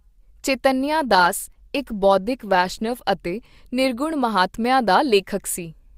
ਚੈਤੰਨਿਆ ਦਾਸ ਇੱਕ ਬੋਧੀ ਵੈਸ਼ਨਵ ਅਤੇ ਨਿਰਗੁਣ ਮਹਾਤਮਿਆ ਦਾ ਲੇਖਕ ਸੀ।